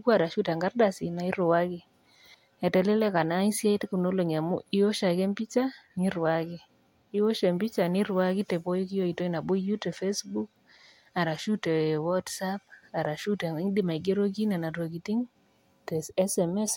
arashu te enkardasi nairuwaki. Eteleleka naa esiai Kuna olong'i amu iosh ake empisha niriwaki. Iosh empisha niriwaki te pooki oitoi, nabo iyou te Facebook arashu te Whatsapp arashu indim aigeroki Nena tokitin te sms